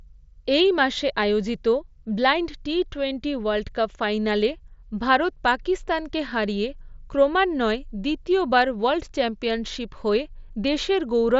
এই মাসে আয়োজিত ব্লাইণ্ড টি টোয়েন্টি ওয়ার্ল্ডকাপ ফাইনালে ভারত পাকিস্তানকে হারিয়ে ক্রমান্বয়ে দ্বিতীয় বার ওয়ার্ল্ডচ্যাম্পিয়ন হয়ে দেশের গৌরব